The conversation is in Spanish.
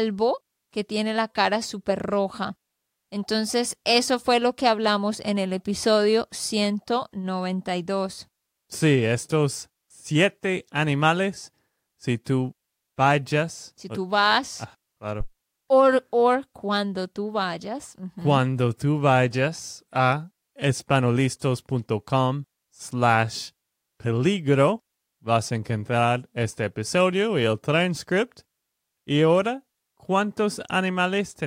calvo que tiene la cara súper roja. Entonces, eso fue lo que hablamos en el episodio 192. Sí, estos siete animales, si tú vayas. Si tú vas. Ah, claro. O cuando tú vayas. Cuando tú vayas a espanolistos.com slash peligro vas a encontrar este episodio y el transcript. Y ahora, ¿cuántos animales